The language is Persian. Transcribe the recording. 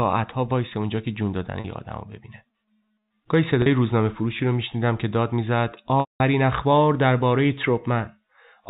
ساعتها وایس اونجا که جون دادن یه آدم رو ببینه گاهی صدای روزنامه فروشی رو میشنیدم که داد میزد آخرین اخبار درباره تروپمن